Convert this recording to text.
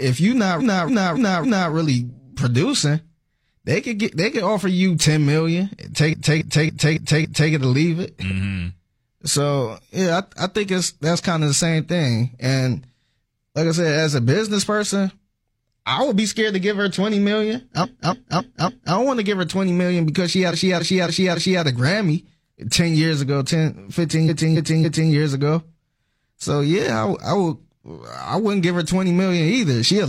if you're not really producing, they could get they could offer you 10 million, take it or leave it. Mm-hmm. So, yeah, I, I think it's that's kind of the same thing. And like I said, as a business person, I would be scared to give her 20 million. I don't want to give her 20 million because she had a Grammy 10 years ago, 10, 15 years ago. So yeah, I, I would I wouldn't give her 20 million either. She a